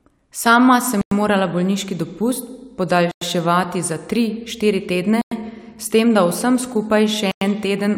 Sama sem morala bolniški dopust podaljševati za tri, štiri tedne, s tem, da o vsem skupaj še en teden